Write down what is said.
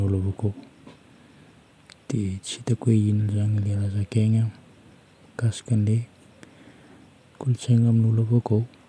avy akao. Dia tsy hitako zagny ilay raha zakaina mikasika an'ilay kolontsainan'olo avy akao.